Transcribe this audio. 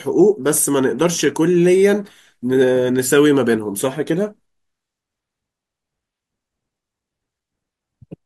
حقوق بس ما نقدرش كليا ن- نساوي ما بينهم صح كده؟